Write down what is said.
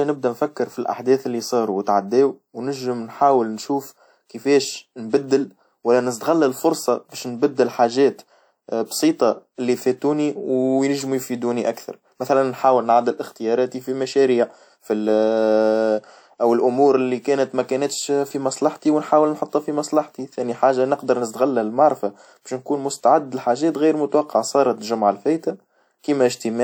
نبدأ نفكر في الأحداث اللي صارو وتعداو ونجم نحاول نشوف كيفاش نبدل والا نستغل الفرصة باش نبدل حاجات بسيطة اللي فاتوني وينجموا يفيدوني أكثر، مثلًا نحاول نعدل اختياراتي في المشاريع في ال أو الأمور اللي كانت ما كانتش في مصلحتي ونحاول نحطها في مصلحتي، ثاني حاجة نقدر نستغل المعرفة باش نكون مستعد لحاجات غير متوقعة صارت الجمعة الفايتة كما اجتماع